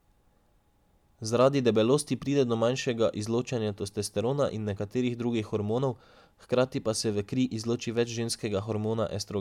Zaradi debelosti pride do manjšega izločanja testosterona in nekaterih drugih hormonov, hkrati pa se v kri izloči več ženskega hormona